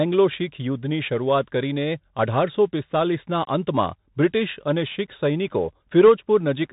Anglo Sikh યુદ્ધની શરૂઆત કરીને, અઢારસો પીસ્તાલીસના અંતમાં, બ્રિટિશ અને શીખ સૈનિકો ફિરોઝપુર નજીક